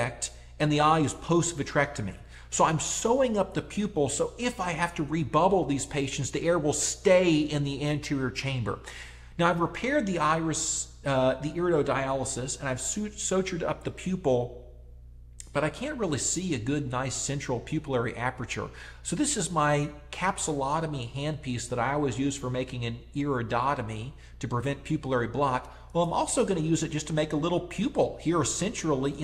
and the eye is post vitrectomy. So I'm sewing up the pupil so if I have to rebubble these patients, the air will stay in the anterior chamber. Now I've repaired the iris, uh, the iridodialysis, and I've sutured up the pupil but I can't really see a good, nice central pupillary aperture. So this is my capsulotomy handpiece that I always use for making an iridotomy to prevent pupillary block. Well, I'm also going to use it just to make a little pupil here centrally